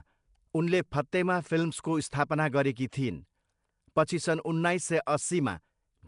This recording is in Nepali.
उनले फत्तेमा फिल्म्स को स्थापना गरेकी थिइन्। पछि सन् उन्नाइस सय अस्सीमा